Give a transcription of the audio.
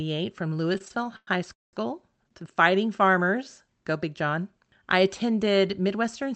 from Lewisville High School to Fighting Farmers. Go Big John. I attended Midwestern